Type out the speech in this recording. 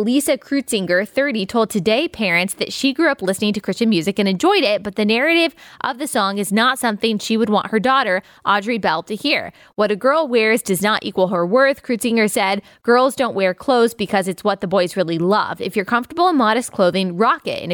Lisa Krutzinger, 30, told Today parents that she grew up listening to Christian music and enjoyed it, but the narrative of the song is not something she would want her daughter, Audrey Bell, to hear. What a girl wears does not equal her worth, Krutzinger said. Girls don't wear clothes because it's what the boys really love. If you're comfortable in modest clothing, rock it. And